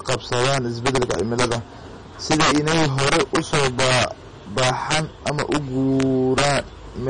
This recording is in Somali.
qabsadaan isbedelka cimilada, sida inay hore u soo baxaan ama u guuraan